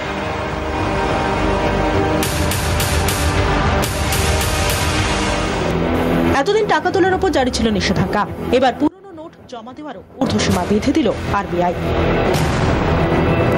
এতদিন টাকা তোলার ওপর জারি ছিল নিষেধাজ্ঞা এবার ঊর্ধ্বসীমা বেঁধে দিল আরবিআই